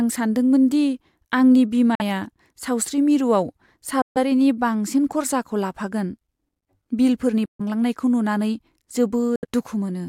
सानदोंमोनदि आंनि बीमाया सावस्रि मिरुआव सार्जारिनि बांसिन खरसाखौ लाफागोन। बिलफोरनि बांलांनायखौ नुनानै जोबोद दुखु मोनो।